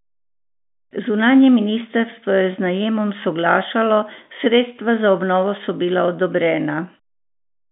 Zunanje ministrstvo je z najemom soglašalo, sredstva za obnovo so bila odobrena.